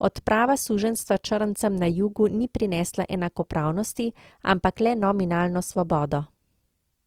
Odprava suženjstva črncem na jugu ni prinesla enakopravnosti, ampak le nominalno svobodo.